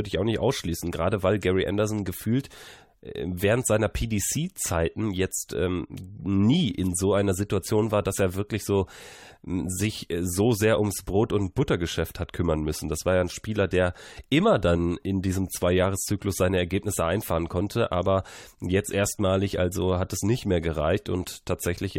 würde ich auch nicht ausschließen, gerade weil Gary Anderson gefühlt äh, während seiner PDC-Zeiten jetzt ähm, nie in so einer Situation war, dass er wirklich so sich äh, so sehr ums Brot- und Buttergeschäft hat kümmern müssen. Das war ja ein Spieler, der immer dann in diesem Zweijahreszyklus seine Ergebnisse einfahren konnte, aber jetzt erstmalig also hat es nicht mehr gereicht und tatsächlich